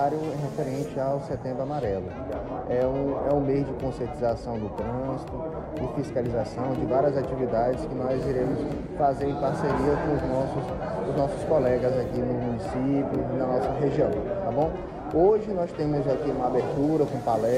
é referente ao Setembro Amarelo. É um, é um mês de conscientização do trânsito, de fiscalização, de várias atividades que nós iremos fazer em parceria com os nossos, os nossos colegas aqui no município na nossa região, tá bom? Hoje nós temos aqui uma abertura com palestras,